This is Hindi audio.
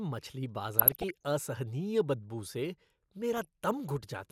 मछली बाज़ार की असहनीय बदबू से मेरा दम घुट जाता